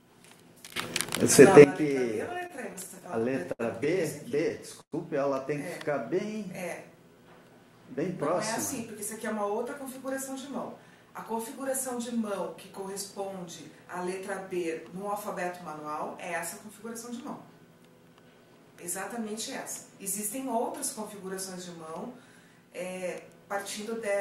Você Não, tem que. Letra B, é a letra, e, você tá a letra, letra B, B, B, desculpe, ela tem que é. ficar bem. É. Bem próxima. Não é assim, porque isso aqui é uma outra configuração de mão. A configuração de mão que corresponde à letra B no alfabeto manual é essa configuração de mão. Exatamente essa. Existem outras configurações de mão é, partindo de,